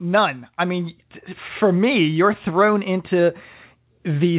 none. I mean, t- for me, you're thrown into these